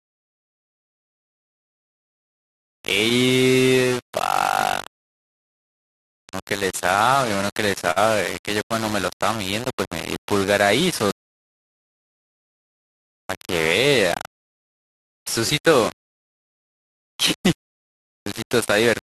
¡Epa! Uno que le sabe, uno que le sabe. Es que yo cuando me lo estaba midiendo, pues me di pulgar ahí, socio. Para que vea. Sí. Socito, Susito, está divertido,